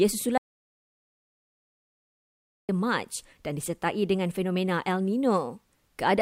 susulan Mac dan disertai dengan fenomena El Nino. Keadaan